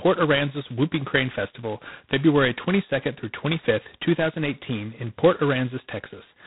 Port Aransas Whooping Crane Festival, February 22nd through 25th, 2018, in Port Aransas, Texas.